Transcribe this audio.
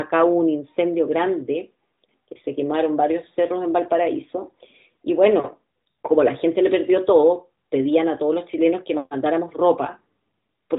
Acá hubo un incendio grande, que se quemaron varios cerros en Valparaíso, y bueno, como la gente le perdió todo, pedían a todos los chilenos que mandáramos ropa, porque